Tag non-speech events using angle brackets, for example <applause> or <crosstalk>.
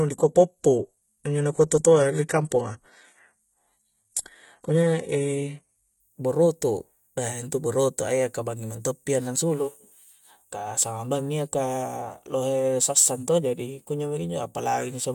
na dikua' poppo', injo' nu dikua' to' toa' ri kamponga' <unintelligible> e' buroto', itu buroto' ya kah banging' minto' pi ya nangsulu kah samang' banging iya kah, lohe' sassang to' jadi kunjo' meki injo' apalagi